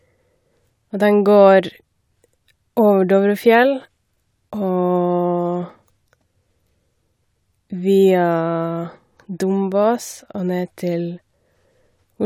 Og den går over Dovrefjell og via Dombås, og ned til